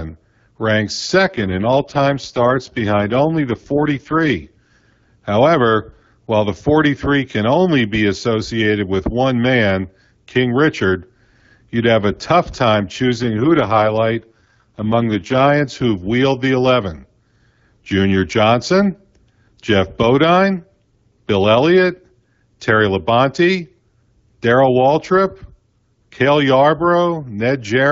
ranks second in all time starts behind only the 43. However, while the 43 can only be associated with one man, King Richard, you'd have a tough time choosing who to highlight among the Giants who've wheeled the 11. Junior Johnson, Geoff Bodine, Bill Elliott, Terry Labonte, Darrell Waltrip, Cale Yarborough, Ned Jarrett,